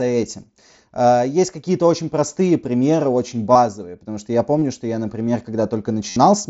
этим. Э, есть какие-то очень простые примеры, очень базовые, потому что я помню, что я, например, когда только начинал